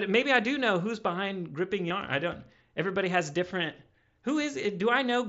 maybe I do know who's behind gripping yarn. I don't. Everybody has different. Who is it? Do I know